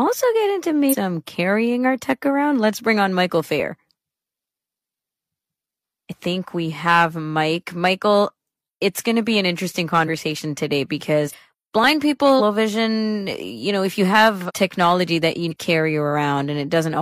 also get into maybe some carrying our tech around. Let's bring on Michael Feir. I think we have Mike. Michael, it's going to be an interesting conversation today because blind people, low vision, you know, if you have technology that you carry around and it doesn't